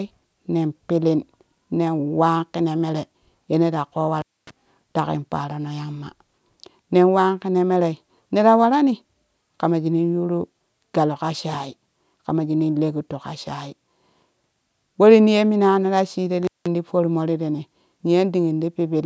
nen pilin nen wan kene mere ye ne ra ƙo takin paarono yamma nen wan ƙene merei nera warani ƙamashunun yuru galo ƙaa shai ka ma shunun leguntu ƙa shai warin ye minano rashi rennen nen ti formori rene niyon dingin ti pipilla